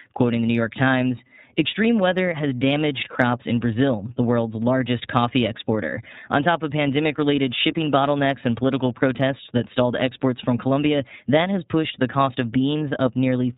Quoting the New York Times, extreme weather has damaged crops in Brazil, the world's largest coffee exporter. On top of pandemic related shipping bottlenecks and political protests that stalled exports from Colombia, that has pushed the cost of beans up nearly nearly